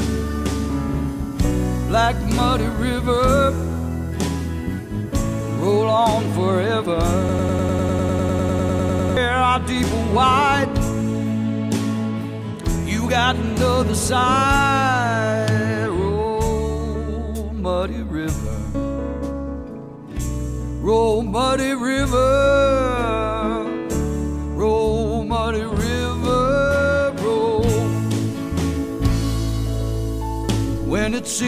like muddy river roll on forever care how deep or wide you got another side roll muddy river roll muddy river And it